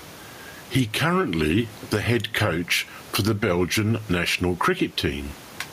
He currently the head coach for the Belgian national cricket team.